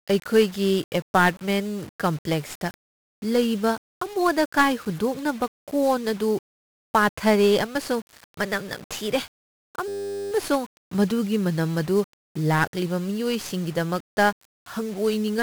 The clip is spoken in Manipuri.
ꯑꯩꯈꯣꯏꯒꯤ ꯑꯦꯄꯥꯔꯠꯃꯦꯟꯠ ꯀꯝꯄ꯭ꯂꯦꯛꯁꯇ ꯂꯩꯕ ꯑꯃꯣꯠ ꯑꯀꯥꯏ ꯍꯨꯟꯗꯣꯛꯅꯕ ꯀꯣꯟ ꯑꯗꯨ ꯄꯥꯊꯔꯦ ꯑꯃꯁꯨꯡ ꯃꯅꯝ ꯅꯝꯊꯤꯔꯦ ꯑꯃꯁꯨꯡ ꯃꯗꯨꯒꯤ ꯃꯅꯝ ꯑꯗꯨ ꯂꯥꯛꯂꯤꯕ ꯃꯤꯑꯣꯏꯁꯤꯡꯒꯤꯗꯃꯛꯇ ꯍꯪꯒꯣꯏꯅꯤꯡꯉꯥꯏ